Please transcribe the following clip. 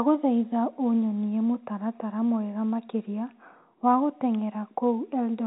Ndagũthaitha ũnyonie mũtaratara mwega makĩria wa gũteng'era kũu